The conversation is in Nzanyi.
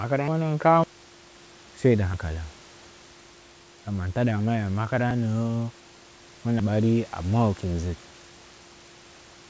makarant tanəngən kam sai dɨ hankala amma tada may makaranta nə’ə huda ɓarin a ma’ochi a dzə’əzhi